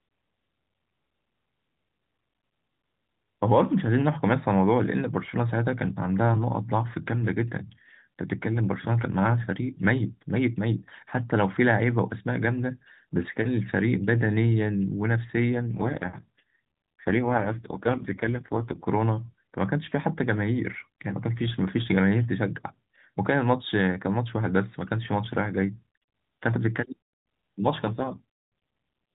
هو برضه مش عايزين نحكم يس على الموضوع لأن برشلونة ساعتها كانت عندها نقط ضعف جامدة جدا أنت بتتكلم برشلونة كان معاها فريق ميت ميت ميت حتى لو في لعيبة وأسماء جامدة بس كان الفريق بدنيا ونفسيا واقع فريق واقع يا اسطى وكمان بتتكلم في وقت الكورونا فما كانش في حتى جماهير يعني ما كان فيش ما فيش جماهير تشجع وكان الماتش كان ماتش واحد بس ما كانش ماتش رايح جاي فأنت بتتكلم الماتش كان صعب